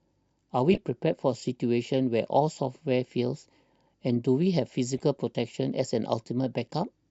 are we prepared for a situation where all software fails and do we have physical protection as an ultimate backup